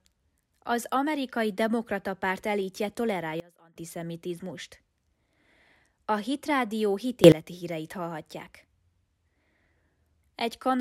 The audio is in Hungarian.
Az amerikai demokrata párt elítje tolerálja az antiszemitizmust. A Hitrádió hitéleti híreit hallhatják. Egy